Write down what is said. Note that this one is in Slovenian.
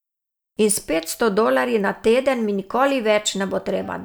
In s petsto dolarji na teden mi nikoli več ne bo treba